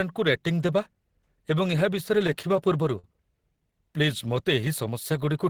rating ଦେବା ଏବଂ ଏହା ବିଷୟରେ ଲେଖିବା ପୂର୍ବରୁ ପ୍ଲିଜ୍ ମୋତେ ଏହି ସମସ୍ୟାଗୁଡ଼ିକୁ